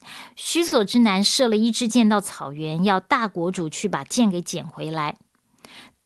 须佐之男射了一支箭到草原，要大国主去把箭给捡回来。